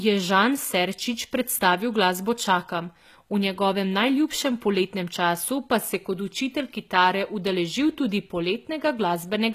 je Žan Serčič predstavil skladbo Čakam, v njegovem najljubšem poletnem času pa se je kot učitelj kitare udeležil tudi poletnega glasbenega